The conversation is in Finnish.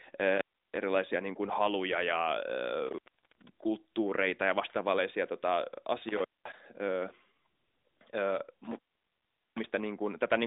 erilaisia niin kuin haluja ja kulttuureita ja vastaavallisia tota, asioita niin kuin, tätä niin